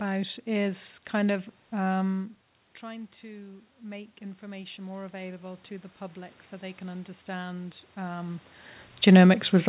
about is kind of um, trying to make information more available to the public so they can understand um, genomics